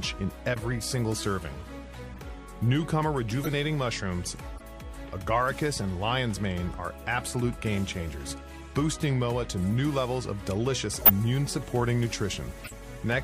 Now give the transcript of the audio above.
in every single serving. Newcomer rejuvenating mushrooms, agaricus and lion's mane are absolute game changers, boosting MOA to new levels of delicious immune-supporting nutrition.